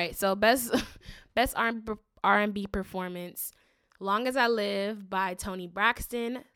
right, so best best R and B performance, "Long as I Live" by Toni Braxton.